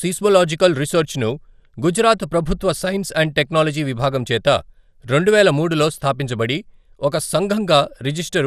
seismological రీసెర్చ్ను గుజరాత్ ప్రభుత్వ science and technology విభాగం చేత రెండువేల మూడులో స్థాపించబడి ఒక సంఘంగా